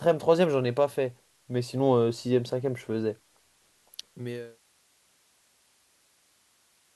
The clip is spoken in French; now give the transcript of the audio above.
quatrième, troisième, j'en ai pas fait. Mais sinon, euh, sixième, cinquième, je faisais. Mais euh,